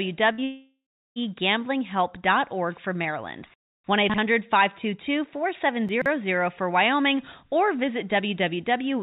www.mdgamblinghelp.org for Maryland. 1 800 522 4700 for Wyoming, or visit